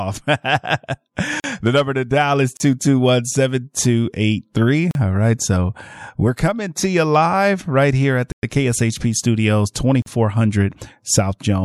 off. the number to dial is 221-7283. All right. So we're coming to you live right here at the KSHP studios, 2400 South Jones